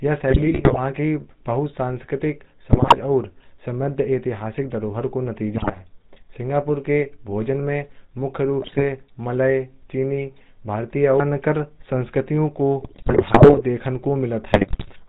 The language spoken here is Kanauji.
यह शैली वहाँ की बहुसांस्कृतिक समाज और संबंधित ऐतिहासिक धरोहर का नतीजा है। सिंगापुर के भोजन में मुख्य रूप से मलय चीनी। और भारतीय अवध नगर संस्कृतियों का प्रभाव देखने को मिलता है।